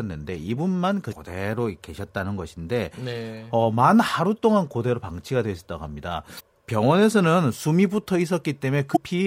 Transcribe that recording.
내렸는데 이분만 그 그대로 계셨다는 것인데 네. 어, 만 하루 동안 그대로 방치가 되었다고 합니다. 병원에서는 숨이 붙어 있었기 때문에 급히